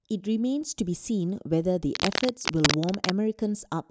it remains to be seen whether the efforts will warm Americans up